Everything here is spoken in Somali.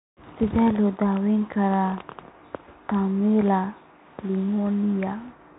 Sidee loo daweyn karaa catamenial limoniyaa?